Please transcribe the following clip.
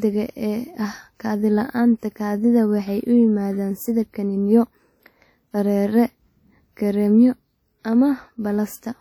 degdega ah kaadi-la'aanta kaadida waxay u yimaadaan sida kaniiniyo, dareere, kareemyo, ama balastar.